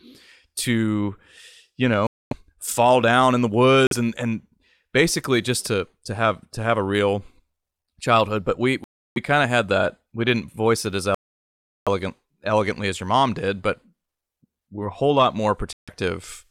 to, you know, fall down in the woods and, and basically just to, to have to have a real childhood. But we, we kind of had that. We didn't voice it as elegant elegantly as your mom did, but we're a whole lot more protective